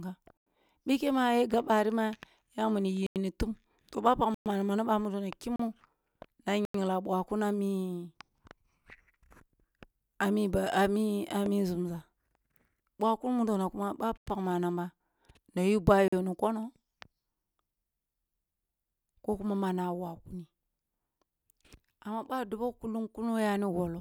yakam, pikhem ma ya gab ɓari ma ya wuni yi ni tum toh ɓah pagh mamgha toh mani ɓamudo na kimmoh na yingla ɓakuna mi, ami ami nzum zah ɓakun mudo na kuma ɓoh a pagh manang ba na yu bahyo ni konoh ko kuma ma nah ɓa kun ba, amma ɓoh a dobe kulun kuno yani woloh